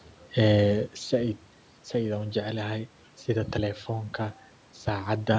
Zaid ayaan u jeclahay, sida taleefannada, saacadda,